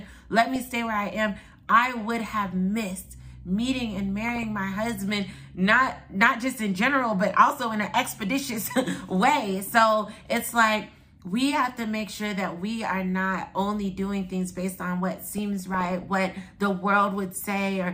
Let me stay where I am. I would have missed meeting and marrying my husband, not not just in general, but also in an expeditious way. So it's like we have to make sure that we are not only doing things based on what seems right, what the world would say, or